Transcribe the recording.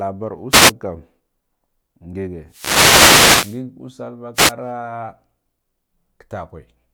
labar usal kam ngige ngigu sal vakara ktarkwa